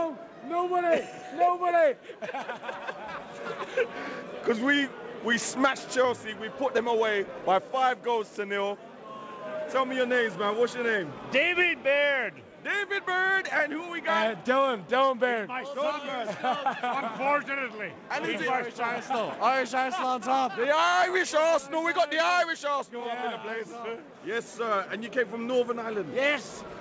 home? Nobody. Nobody. Because we we smashed Chelsea. We put them away by five goals to nil. Tell me your names, man. What's your name? David Baird. And who we got? Uh, Dylan, Dylan Baird. My songbird. Unfortunately. And the it? Irish Arsenal. Irish Arsenal on top. The Irish Arsenal. We got the Irish Arsenal yeah. up in the place. Yes, sir. And you came from Northern Ireland. Yes.